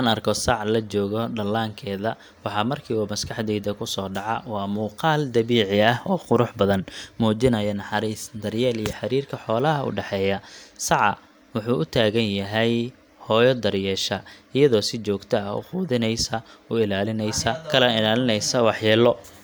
arko sac la jooga dhallaankeeda, waxa markiiba maskaxdayda ku soo dhaca waa muuqaal dabiici ah oo qurux badan, muujinaya naxariis, daryeel iyo xiriirka xoolaha u dhexeeya. Saca waxay u taagan tahay hooyo daryeesha, iyadoo si joogto ah u quudineysa, u ilaalineysa kana ilaalineysa waxyeello.